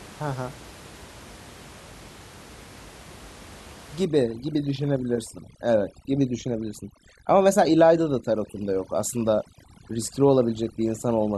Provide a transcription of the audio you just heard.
Gibi gibi düşünebilirsin. Evet, gibi düşünebilirsin. Ama mesela İlayda da tarotumda yok. Aslında riskli olabilecek bir insan